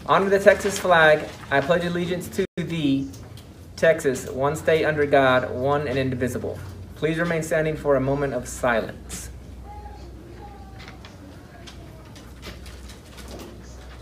Honor the Texas flag. I pledge allegiance to thee, Texas, one state under God, one and indivisible. Please remain standing for a moment of silence.